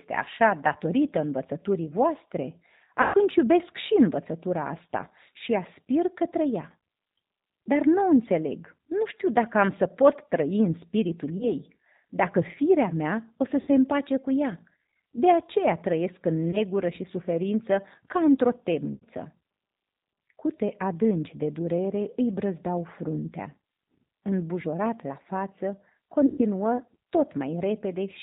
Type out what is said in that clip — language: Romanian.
așa datorită învățăturii voastre, atunci iubesc și învățătura asta și aspir către ea. Dar nu înțeleg, nu știu dacă am să pot trăi în spiritul ei, dacă firea mea o să se împace cu ea. De aceea trăiesc în negură și suferință ca într-o temniță. Cute adânci de durere îi brăzdau fruntea. Îmbujorat la față, continuă tot mai repede și